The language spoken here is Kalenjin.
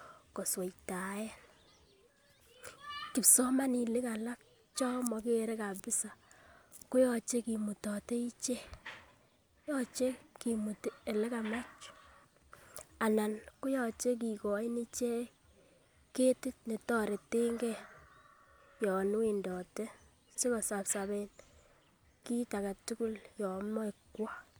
kosweitaen, kipsomaninik alak chon mokere kabisa koyoche kimutote ichek yoche kumuti ele kamach anan koyoche kikoin ichek ketit netoretengee yon wendote sikosapsapen kii agetutuk yon moi kwo.